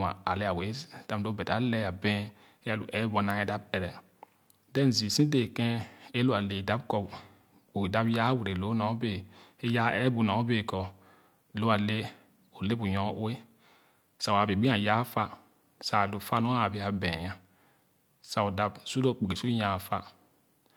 nua alɛ wɛɛ sia fam but alɛ a bɛɛn e alu ɛɛbu nyo bee kɔ lo ale o le bu nyoue sa wa wɛɛ gbi a yaa fa sa alu fa nor a bee a bɛɛn sa o dap su lo kpugi sor yaa fa